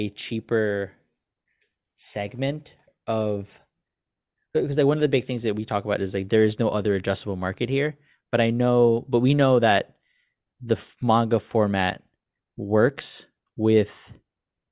cheaper segment of because like one of the big things that we talk about is like there is no other adjustable market here but i know but we know that the manga format works with